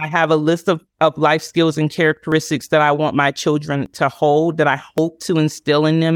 I have a list of, of life skills and characteristics that I want my children to hold that I hope to instill in them